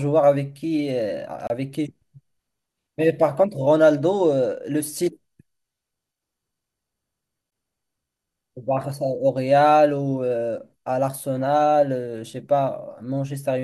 joueurs avec qui, euh, avec qui. Mais par contre, Ronaldo, euh, le style Bah, face au Real ou euh, à l'Arsenal, euh, je sais pas, Manchester